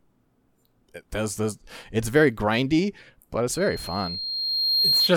it does it's very grindy, but it's very fun. It's